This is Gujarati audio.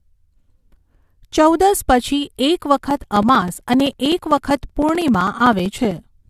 ચૌદસ પછી એક વખત અમાસ અને એક વખત પૂર્ણિમા આવે છે.